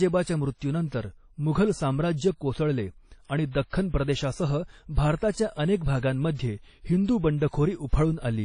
मृत्यूनंतर, मुघल साम्राज्य कोसळले आणि दख्खन प्रदेशासह भारताच्या अनेक भागांमध्ये हिंदू बंडखोरी उफाळून आली.